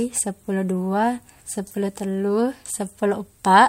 seppulo dua seppulo tellu seppulo eppaq